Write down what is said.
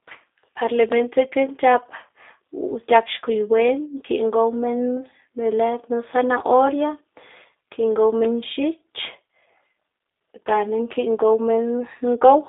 par lëꞌ minn dzekna c̲h̲ap c̲h̲ak xgwiy wen nkiꞌn gow minn be lëdnu sanaoria, nkiꞌn gow minn x̱ich gana nkiꞌn gow minn ngow.